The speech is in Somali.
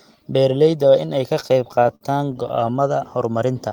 Beeralayda waa in ay ka qayb qaataan go'aamada horumarinta.